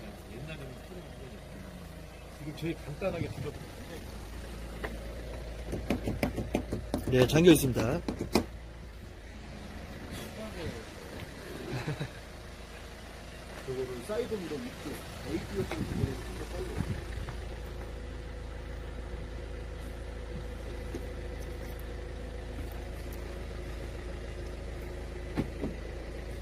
하고 옛날에는 소리가 안들었는데 지금 제일 간단하게 근접 예, 잠겨 있습니다. 저거를 사이드미러 밑쪽, A쪽으로 빨리.